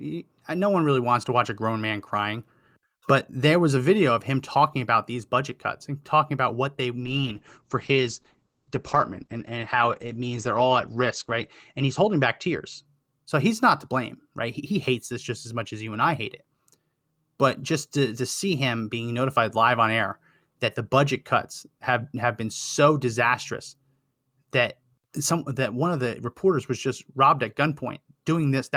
no one really wants to watch a grown man crying. But there was a video of him talking about these budget cuts and talking about what they mean for his department and, and how it means they're all at risk, right? And he's holding back tears. So he's not to blame, right? He, he hates this just as much as you and I hate it. But just to, to see him being notified live on air that the budget cuts have have been so disastrous that some that one of the reporters was just robbed at gunpoint doing this